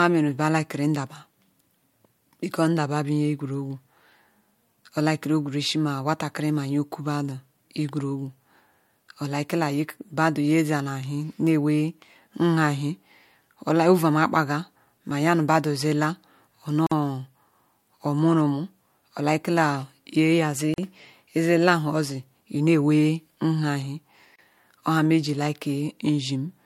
mera ba waru nda ba because nda ba bunye igwarigwu olelau ogwuri shie ma wetari manye okobda igwurokwu o like lu nye zia na hia be we nhie ovu oma kpama ma ija bada zila onu muru ome wen hie oha meji lilie nziem